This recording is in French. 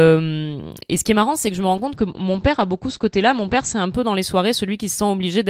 euh, et, ce qui est marrant, c'est que je me rends compte que mon père a beaucoup ce côté-là. Mon père, c'est un peu dans les soirées celui qui se sent obligé